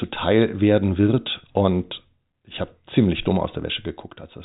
zuteil werden wird. Und ich habe ziemlich dumm aus der Wäsche geguckt, als das